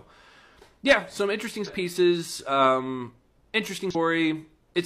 yeah, some interesting pieces, um, interesting story. It's